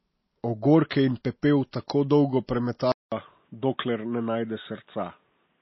Ogorke in pepel tako dolgo premetava, dokler ne najde srca.